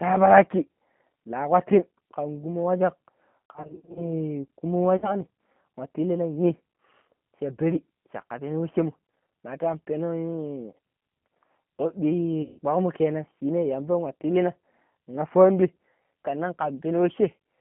sabaraki lakwatin kan kum washak kan ii kumo washakni watu illina yi sha barri shaka peno washenmo ma tan penon ii kubi kwagmo kenan shine yamba watu yilina appo andoi kanan ka peno washa